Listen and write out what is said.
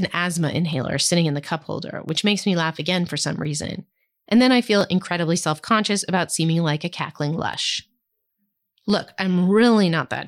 an asthma inhaler sitting in the cup holder, which makes me laugh again for some reason, and then I feel incredibly self conscious about seeming like a cackling lush. Look, I'm really not that